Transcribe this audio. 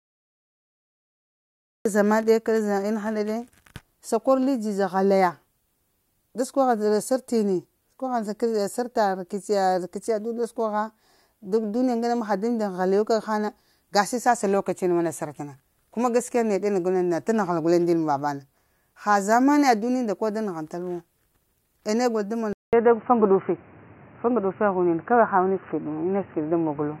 zaman de ka ɗa ma hanam sa kor li dzidza halaya, da səkwagha sər tini, səkwagha sərta rikiciya duniya səkwagha, da duniya ŋgane ha da unda mən halayo gag haŋ na gashi. Sasa lokaciyŋ mana sərta na kuma gaskiya ne ɗana guleŋ na ta nəghəl guleŋ ndil muva vana ha zamaniya duniya unda kol da nəghən tal wo aya ne gol da mono se da fa ŋguɗafi fa ŋgudufe ghwinin kwai, ha ina sakwid da mon ku.